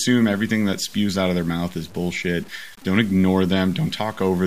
assume everything that spews out of their mouth is bullshit don't ignore them don't talk over